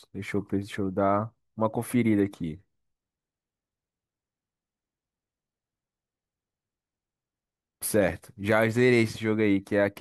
Deixa eu, deixa eu dar uma conferida aqui. Certo. Já zerei esse jogo aí, que é a